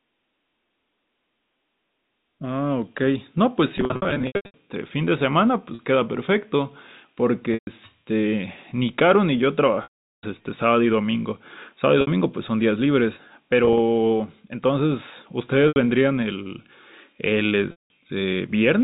Ah, ok. No, pues si van a venir este fin de semana, pues queda perfecto, porque este ni Caro ni yo trabajamos este sábado y domingo. Sábado y domingo pues son días libres, pero entonces ustedes vendrían el el este viernes